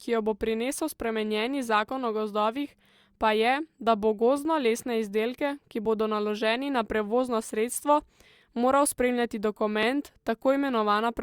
ki jo bo prinesel spremenjeni zakon o gozdovih, pa je, da bo gozdnolesne izdelke, ki bodo naloženi na prevozno sredstvo, moral spremljati dokument, tako imenovana